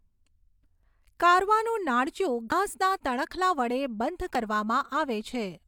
કારવાનું નાળચું ઘાસના તણખલા વડે બંધ કરવામાં આવે છે.